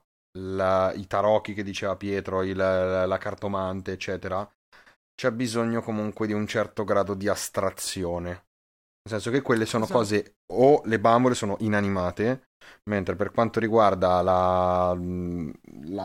la, i tarocchi che diceva Pietro, il, la, la cartomante, eccetera, c'è bisogno comunque di un certo grado di astrazione nel senso che quelle sono esatto. cose o le bambole sono inanimate, mentre per quanto riguarda la, mhmm, la,